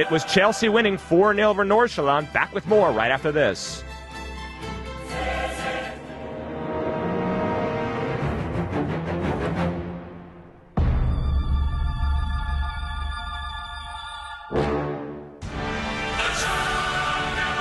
was Chelsea winning 4-0 over Nordsjælland. Back with more right after this.